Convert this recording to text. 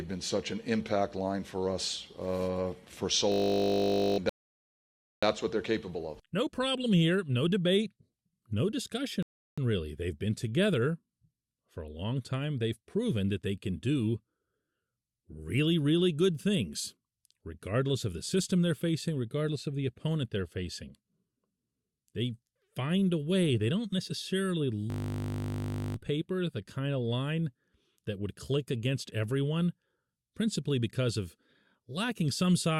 been such an impact line for us uh, for so that's what they're capable of. No problem here, no debate, no discussion really. They've been together for a long time. They've proven that they can do really, really good things, regardless of the system they're facing, regardless of the opponent they're facing. They find a way. They don't necessarily look paper the kind of line that would click against everyone, principally because of lacking some size